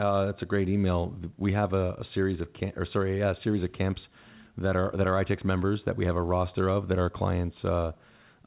uh, that's a great email. We have a, a series of camp, or sorry, a series of camps that are that are ITEX members that we have a roster of that our clients uh,